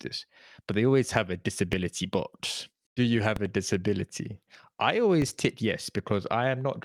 this but they always have a disability box do you have a disability i always tick yes because i am not